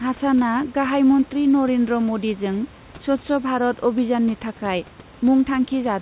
हासानआ गाहायमन्त्री नरेन्द्र मोदीजों स्वच्छ भारत अभियाननि थाखाइ मुं थांखि